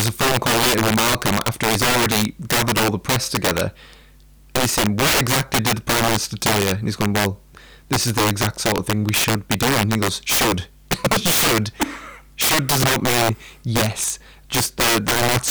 a phone call later with Malcolm after he's already gathered all the press together. And he's saying, What exactly did the Prime Minister tell you? And he's going, Well, this is the exact sort of thing we should be doing. And he goes, Should. should. should does not mean yes. Just the, the, and that's